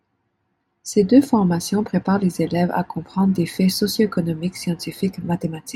Ces deux formations préparent les élèves à comprendre des faits socio-économiques, scientifiques, mathématiques...